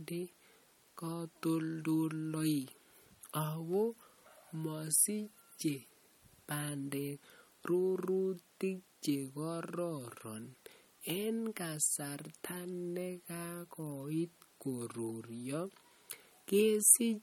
kotoldoloik Ako mosiche pandek rurutik chekororon en kasarta nekagoit koruryo kesiche